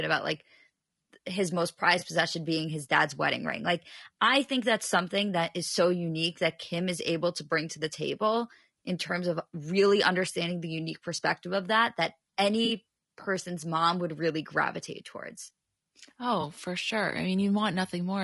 about like his most prized possession being his dad's wedding ring. Like I think that's something that is so unique that Kim is able to bring to the table in terms of really understanding the unique perspective of that that any person's mom would really gravitate towards. Oh, for sure. I mean, you want nothing more